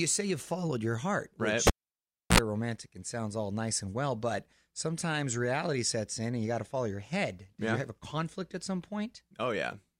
say you followed your heart, which, right. very romantic and sounds all nice and well, but sometimes reality sets in and you got to follow your head. Did yeah. you have a conflict at some point? Oh yeah,